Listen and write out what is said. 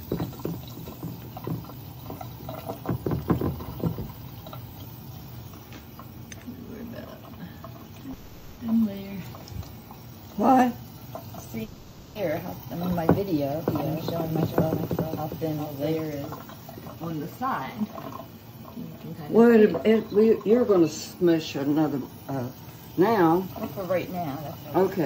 What? Seeing layer, I'm on my video, and I'm showing myself how thin the layer is on the side. Well, it, it, we, you're going to smush another, uh, now. For right now. Okay.